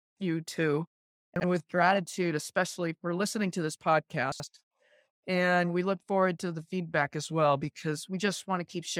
you too. And with gratitude, especially for listening to this podcast. And we look forward to the feedback as well, because we just want to keep